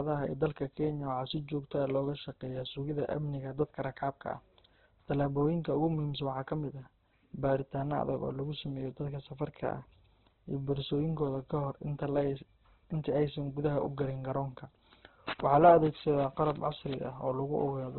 ee dalka Kenya waxaa si joogto ah looga shaqeeyaa sugidda amniga dadka rakaabka ah. Tallaabooyinka ugu muhiimsan waxaa ka mid ah: baaritaanno adag oo lagu sameeyo dadka safarka ah iyo boorsooyinkooda ka hor inta aysan gudaha u galin garoonka. Waxaa la adeegsadaa qalab casri ah oo lagu ogaado